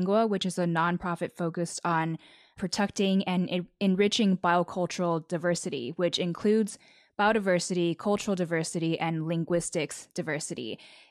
which is a nonprofit focused on protecting and enriching biocultural diversity, which includes biodiversity, cultural diversity, and linguistics diversity.